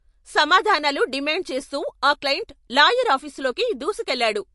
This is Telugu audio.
సమాధానాలు డిమాండ్ చేస్తూ ఆ క్లయింట్ లాయర్ ఆఫీసులోకి దూసుకెళ్లాడు!